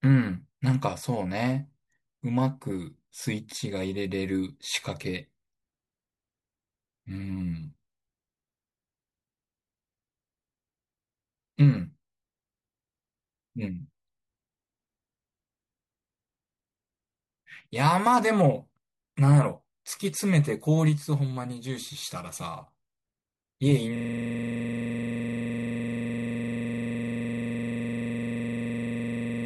うん。なんか、そうね。うまくスイッチが入れれる仕掛け。うん。うん。うん。いや、まあでも、なんやろ。突き詰めて効率ほんまに重視したらさ、家いん